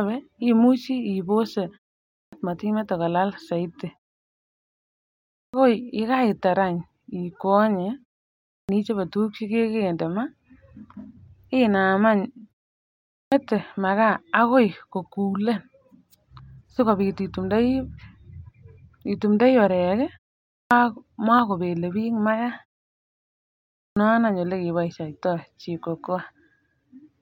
imuchi ibose motimete kokal saiti ago yekaritar ikwonye ichope tuguk chekende maa Inaam any imete makaa ago kokulen sikobit itumdoi orek makobelebik unon any olekeboishoytoo jiko koa